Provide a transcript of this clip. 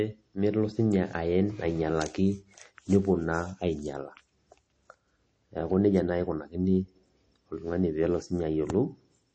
melo sininye aen ainyialaki nepuo naa ainyiala, neeku nijia naai ikunakini oltung'ani pee elo siinye ayiolou